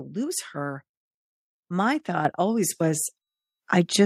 lose her, my thought always was, I just